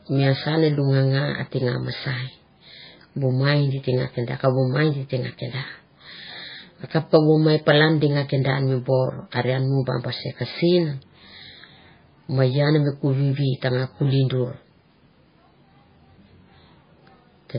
mi asan e lunganga ate nga masai bu mai di te nga kenda, kavo mai di te nga kenda, kap kavo mai palan di nga kenda an mi bor are ian mo an ba baser kasin ma ian mi kuvivi ta nga kuli dur.